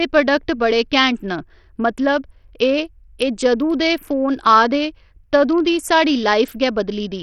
product बड़े कैंट न मतलब एह् एह् जदूं दे फोन आ दे तदूं दी साढ़ी लाईफ गै बदली दी